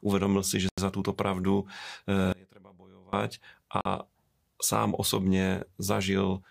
uvedomil si, že za túto pravdu eh, je treba bojovať a sám osobne zažil,